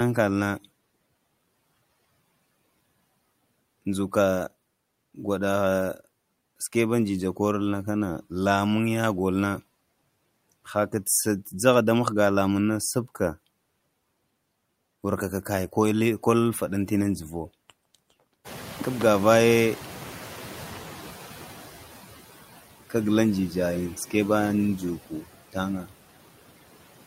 hankal na njuka kwaɗa skehan jijikworha kana lamuŋya gona haka t jaha da wuhga lamangna spka wuvka kakai kol, kol faɗitina njvowo gabgavaye gaglun jajayin tskeba njuku tanga